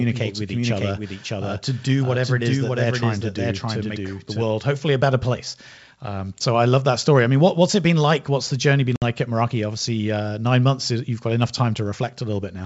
people to communicate with each other, uh, to do whatever it is that they're trying to do to make the world hopefully a better place. Um, so I love that story. I mean, what, what's it been like? What's the journey been like at Meraki? Obviously, uh, nine months. You've got enough time to reflect a little bit now.